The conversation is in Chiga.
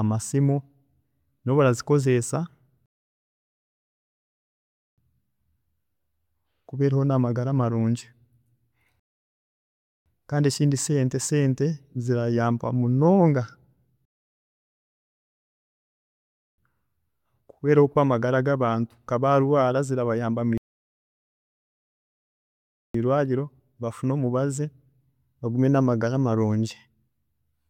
amasimu nabo barabikozesa kubeeraho namagara marungi. Kandi ekindi esente, sente zirayamba munonga okubeeraho kwamagara gabantu, nka barwaara zirabayamba mwirwaariro bafune omubazi, bagume namagara marungi.